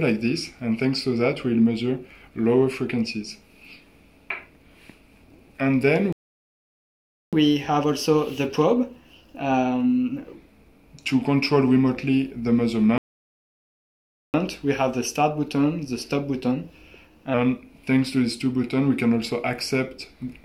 like this, and thanks to that we'll measure lower frequencies. And then we have also the probe. Um, to control remotely the measurement, we have the start button, the stop button, and thanks to these two buttons, we can also accept